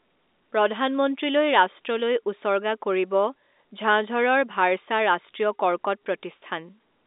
প্ৰধানমন্ত্ৰীলৈ ৰাষ্ট্ৰলৈ উচৰ্গা কৰিব ঝাঝৰৰ ভাড়চা ৰাষ্ট্ৰীয় কৰ্কট প্ৰতিষ্ঠান